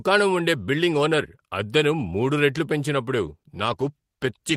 దుకాణం ఉండే building owner అద్దెను మూడు రెట్లు పెంచినప్పుడు నాకు పిచ్చి